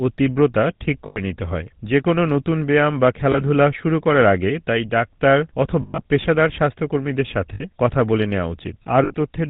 ও তীব্রতা ঠিক নিতে হয় যেকোনো নতুন ব্যায়াম বা খেলাধুলা শুরু করার আগে তাই ডাক্তার অথবা পেশাদার স্বাস্থ্যকর্মীদের সাথে কথা বলে নেওয়া উচিত আরও তথ্যের